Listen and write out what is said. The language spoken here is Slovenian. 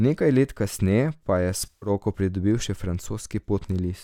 Nekaj let kasneje pa je s poroko pridobil še francoski potni list.